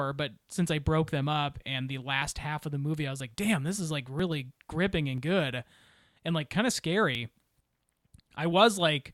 But since I broke them up and the last half of the movie, I was like, damn, this is like really gripping and good and like kind of scary. I was like,